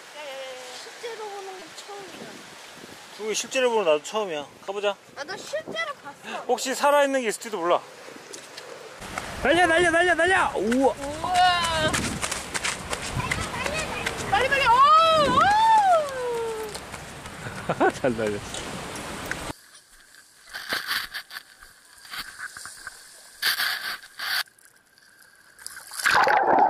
실제로 보는 건 처음이야. 그게 실제로 보는 나도 처음이야. 가보자. 나도 아, 실제로 봤어. 혹시 살아있는 게 있을지도 몰라. 날려 날려 날려 날려. 우와. 우와. 빨리 빨리. 오! 오! 잘 날렸어.